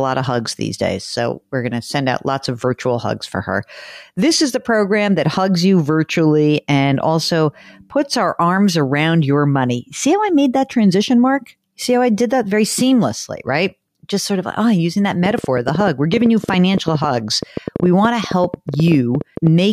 lot of hugs these days. So we're going to send out lots of virtual hugs for her. This is the program that hugs you virtually and also puts our arms around your money. See how I made that transition, Mark? See how I did that very seamlessly, right? Just sort of oh, using that metaphor, the hug. We're giving you financial hugs. We want to help you make